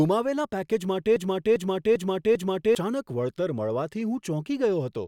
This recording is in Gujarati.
ગુમાવેલા પેકેજ માટે અચાનક વળતર મળવાથી હું ચોંકી ગયો હતો.